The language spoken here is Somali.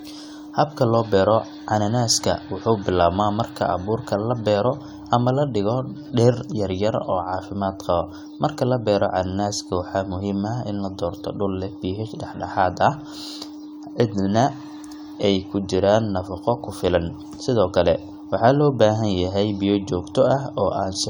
Habka loo beero cananaaska wuxuu bilaabmaa marka abuurka la beero ama la dhigayo dhir yar-yar oo caafimaad qaba. Marka la beero cananaaska, waxaa muhiim ah in la doorto dhul leh pH dhexdhexaad ah, ciidna ay ku jiraan nafaqo ku filan, sidoo kale waxaa loo baahan yahay biyo joogto ah oo aan si